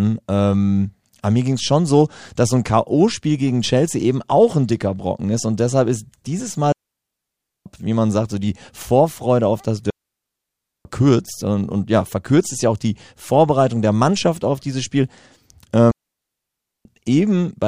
an. Ähm, aber mir ging es schon so, dass so ein K.O.-Spiel gegen Chelsea eben auch ein dicker Brocken ist. Und deshalb ist dieses Mal wie man sagt, so die Vorfreude auf das Derby verkürzt. Und, und ja, verkürzt ist ja auch die Vorbereitung der Mannschaft auf dieses Spiel. Ähm, eben bei